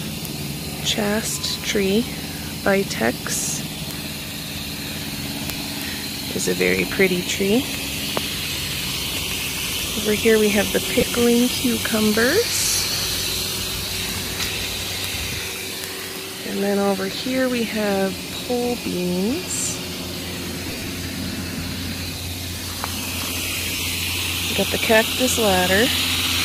chaste tree, Vitex is a very pretty tree. Over here we have the pickling cucumbers. And then over here we have pole beans. We got the cactus ladder,